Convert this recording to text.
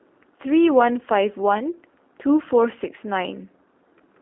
three one five one two four six nine